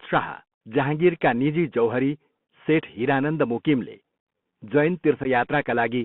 बादशाह जहाँगिरका निजी जौहरी सेठ हिरानन्द मुकिमले जैन तीर्थयात्राका लागि